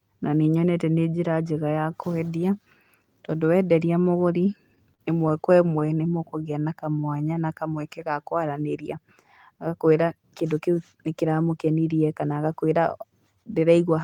na nĩ nyonete nĩ njĩra njega ya kwendia tondũ wenderia mũgũri ĩmwe kwa ĩmwe nĩ mũkũgĩa na kamwanya na kamweke ga kwaranĩria. Agakwĩra kĩndũ kĩu nĩ kĩramũkenirie kana agakwĩra, ndĩraigua